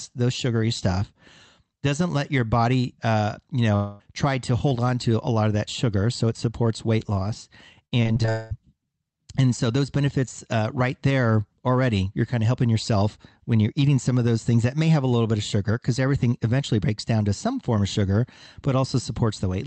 those sugary stuff doesn't let your body uh, you know try to hold on to a lot of that sugar so it supports weight loss and um, and so those benefits uh, right there already you're kind of helping yourself when you're eating some of those things that may have a little bit of sugar because everything eventually breaks down to some form of sugar, but also supports the weight